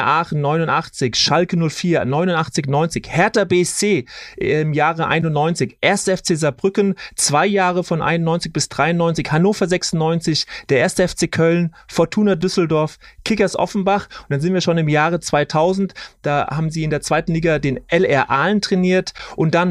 Aachen 89, Schalke 04, 89, 90, Hertha BSC im Jahre 91, 1. FC Saarbrücken, zwei Jahre von 91 bis 93, Hannover 96, der 1. FC Köln, Fortuna Düsseldorf, Kickers Offenbach. Und dann sind wir schon im Jahre 2000. Da haben sie in der zweiten Liga den LR Aalen trainiert und dann,